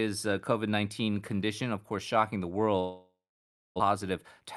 his uh, COVID 19 condition, of course, shocking the world positive